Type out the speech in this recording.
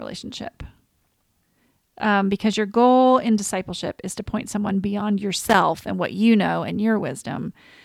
relationship. Um, because your goal in discipleship is to point someone beyond yourself and what you know and your wisdom